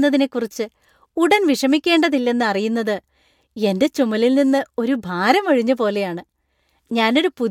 നശിക്കുന്നതിനെക്കുറിച്ച് ഉടൻ വിഷമിക്കേണ്ടതില്ലെന്ന് അറിയുന്നത് എന്‍റെ ചുമലിൽ നിന്ന് ഒരു ഭാരം ഒഴിഞ്ഞ പോലെയാണ്. ഞാൻ ഒരു